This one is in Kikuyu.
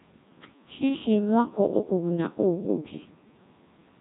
Hihi mwako ũkũguna ũũ ũngĩ?